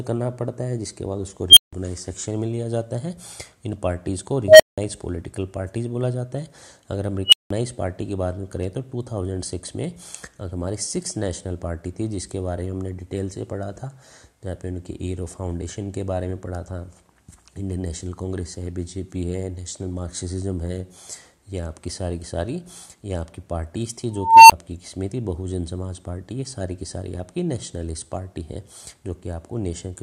करना पड़ता है जिसके बाद उसको रिकॉग्नाइज सेक्शन में लिया जाता है इन पार्टीज़ को रिकॉग्नाइज पॉलिटिकल पार्टीज़ बोला जाता है अगर हम रिकॉग्नाइज पार्टी की बात करें तो 2006 में हमारी सिक्स नेशनल पार्टी थी जिसके बारे में हमने डिटेल से पढ़ा था जहाँ पे उनकी ईरो फाउंडेशन के बारे में पढ़ा था इंडियन नेशनल कांग्रेस है बीजेपी है नेशनल मार्क्सिज्म है ये आपकी सारी की सारी ये आपकी पार्टीज़ थी आपकी किस्में थी बहुजन समाज पार्टी ये सारी की सारी आपकी नेशनलिस्ट पार्टी है जो कि आपको नेशन के